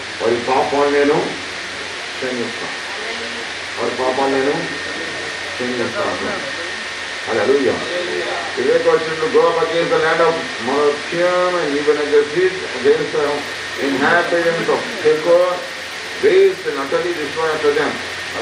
వారి పాపాలు నేను క్షమిస్తాను వారి పాపాలు నేను క్షమిస్తాను Hallelujah. The record should go up against the land of Morathium and even against it, against the inhabitants of Tekoa, waste and utterly destroy after them.